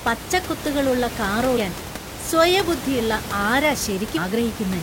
പച്ച കുത്തുകളുള്ള കാർ ഓടിക്കാൻ സ്വയബുദ്ധീള്ള ആരാ ശെരിക്കും ആഗ്രഹിക്കുന്നേ?